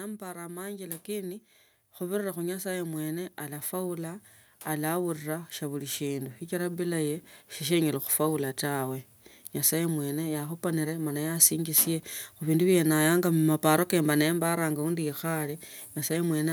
amaparo amanje lakini khubirira khunyasaye mwene alafaula alaurira bulashindu sichila bila ye senyala khufaula taa, nyasaye mwene yakhupania mwene yasinjisia bindu bie neyanga muparo ma nembaranga khukeba nyasaye mwene ne